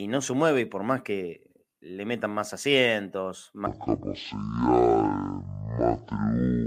no se mueve, y por más que le metan más asientos, más capacidades, más tribuna,